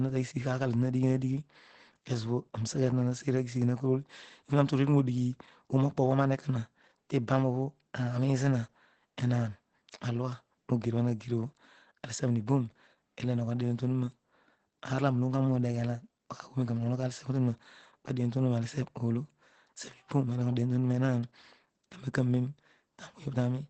taghigigh karkar kezobho ani useghe zina useri tabghisig akol ibha ani toruediomodighi oono kpobho oman ekona tibaro obho arol urom zina alisebh in buorn erool ehogho noidien obho tohuna iroloaani loghoom odeghe na ipu modeghe abisebh nibuon erol enogho dien obho to. Enaan anen ka nen ta wuny obho